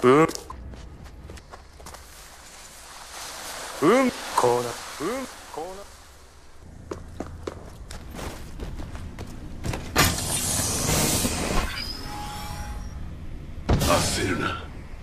うんうんこうなうんこうな焦るな